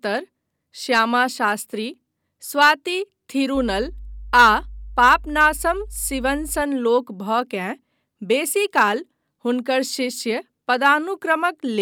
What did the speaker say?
श्यामा शास्त्री, स्वाति थिरूनल आ पापनासम सिवन सन लोक भकेँ बेसीकाल हुनकर शिष्य पदानुक्रमक